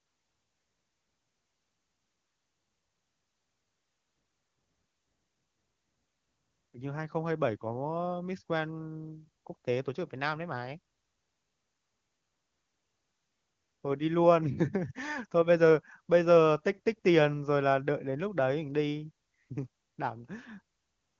Hình như 2027 có Miss Grand quốc tế tổ chức ở Việt Nam đấy mà ấy. Thôi đi luôn thôi bây giờ bây giờ tích tích tiền rồi là đợi đến lúc đấy mình đi đảm